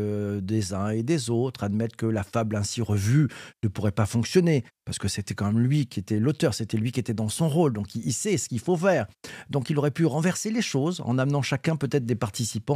euh, des uns et des autres, admettre que la fable ainsi revue ne pourrait pas fonctionner, parce que c'était quand même lui qui était l'auteur, c'était lui qui était dans son rôle, donc il sait ce qu'il faut faire. Donc il aurait pu renverser les choses en amenant chacun peut-être des participants